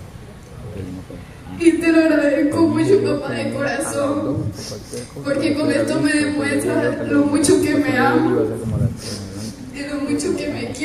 Y te lo agradezco mucho, papá, de corazón, porque con esto me demuestras lo mucho que me amas y lo mucho que me